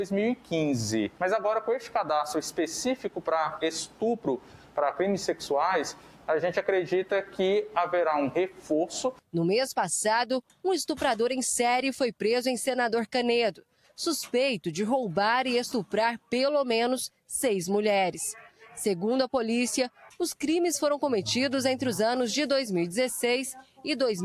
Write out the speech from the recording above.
2015. Mas agora com este cadastro específico para estupro, para crimes sexuais, a gente acredita que haverá um reforço. No mês passado, um estuprador em série foi preso em Senador Canedo, suspeito de roubar e estuprar pelo menos seis mulheres. Segundo a polícia, os crimes foram cometidos entre os anos de 2016 e